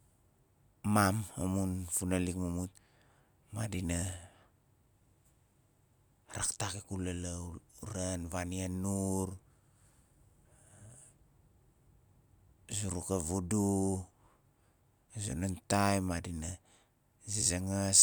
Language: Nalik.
mam amun funalik mumut madina raktak ikula lauran vani nur zuruk a vudu a zonon taim madina zazangas